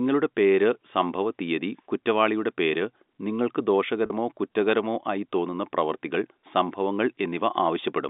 നിങ്ങളുടെ പേര്, സംഭവ തീയ്യതി, കുറ്റവാളിയുടെ പേര്, നിങ്ങൾക്ക് ദോഷകരമോ കുറ്റകരമോ ആയി തോന്നുന്ന പ്രവൃത്തികൾ, സംഭവങ്ങൾ എന്നിവ ആവശ്യപ്പെടും.